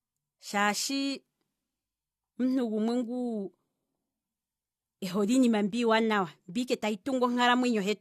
shaashi omuntu gumwe ngu ehole iinima iiwanawa mbi ike tayi tungu onkalamwenyo hetu